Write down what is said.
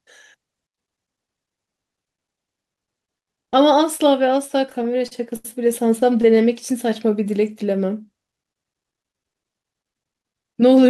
Ama asla ve asla kamera şakası bile sansam denemek için saçma bir dilek dilemem. Ne olur